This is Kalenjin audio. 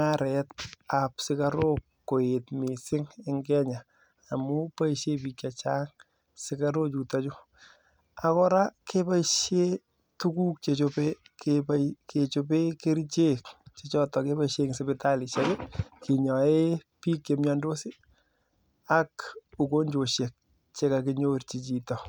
mungaret ab sikarok koet missing eng kenya ako koraa kebaishei kechopei kerichek eng sipitalishek chok